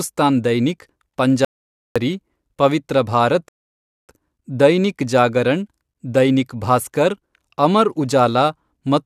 Hindustan Dainik, Punjab Kesari, Pavitra Bharat, Dainik Jagran, Dainik Bhaskar, Amar Ujala